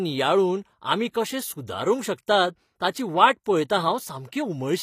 नियाळून आमी कशे सुदारूंक शकतात ताची वाट पळयतां हांव सामकें उमळशिकेन.